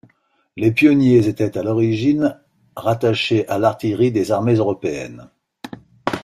Les pionniers étaient à l'origine rattachés à l'artillerie des armées européennes.